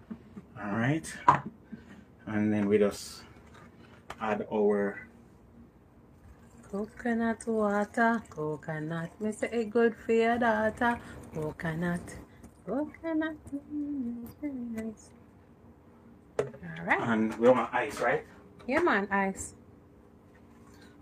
Alright. And then we just add our coconut water. Coconut. Me say it good for your daughter. Coconut. Coconut. Alright. And we want ice, right? Yeah man, ice.